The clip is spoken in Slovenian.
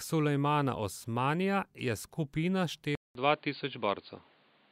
Sulejmana Osmanija je skupina štela dva tisoč borcev.